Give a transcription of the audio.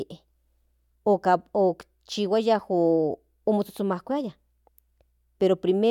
otlalchihuayha amazhozhomakuiaya pero primero